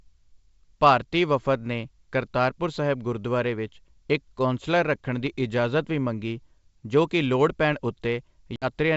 ਭਾਰਤੀ ਵਫ਼ਦ ਨੇ ਕਰਤਾਰਪੁਰ ਸਾਹਿਬ ਗੁਰਦੁਆਰੇ ਵਿੱਚ ਇੱਕ ਕੌਂਸਲਰ ਰੱਖਣ ਦੀ ਇਜਾਜ਼ਤ ਵੀ ਮੰਗੀ ਜੋ ਕਿ ਲੋੜ ਪੈਣ ਉੱਤੇ ਯਾਤਰੀਆਂ